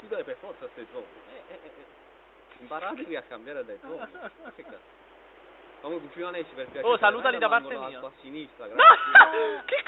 chiudere per forza queste zone. Eh, eh, eh, eh. Imparatevi a cambiare le zone. che cazzo. Come cucina Alessio per piacere. Oh, salutali da parte mia. A sinistra, grazie. che